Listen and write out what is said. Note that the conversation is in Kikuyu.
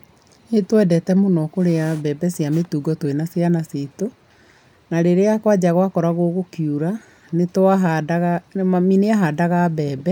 Nĩ twendete mũno kũrĩa mbembe cia mĩtungo twĩna ciana ciitũ. Na rĩrĩa kwanja gwakoragwo gũkiura nĩ twahandaga, mami nĩ ahandaga mbembe.